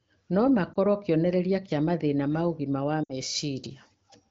no makorũo kĩonereria kĩa mathĩna ma ũgima wa meciria.